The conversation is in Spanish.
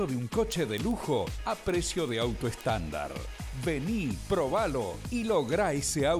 de un coche de lujo a precio de auto estándar. Vení, probalo y logra ese